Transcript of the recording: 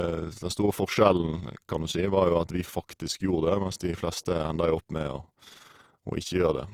S Den store forskjellen, kan du si, var jo at vi faktisk gjorde det, mens de fleste ender jo opp med å å ikke gjøre det.